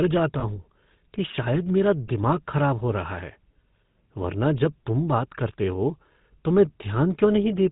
जाता हूँ कि शायद मेरा दिमाग खराब हो रहा है, वरना जब तुम बात करते हो तो मैं ध्यान क्यों नहीं दे